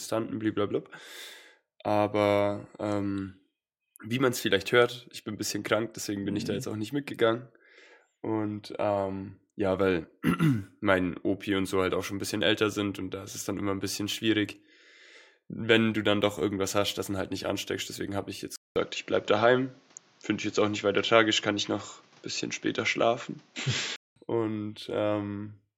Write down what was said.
Tanten, blablabla. Aber ähm, wie man es vielleicht hört, ich bin ein bisschen krank, deswegen bin ich da mhm. jetzt auch nicht mitgegangen. Und ähm, ja, weil mein Opi und so halt auch schon ein bisschen älter sind und da ist es dann immer ein bisschen schwierig, wenn du dann doch irgendwas hast, das dann halt nicht ansteckst. Deswegen habe ich jetzt gesagt, ich bleibe daheim. Finde ich jetzt auch nicht weiter tragisch, kann ich noch bisschen später schlafen. und ähm,